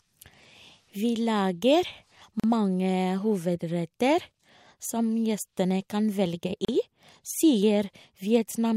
Vi lager mange hovedretter, som gjestene kan velge i, sier